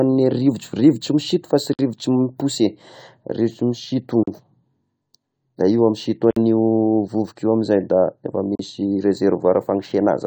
ny rivotry, rivotry misito fa sy rivotra mi-pousser, rivotry misito io, da io misoto an'io vovoka io amy izay da efa misy reservoir fagnasiagna azy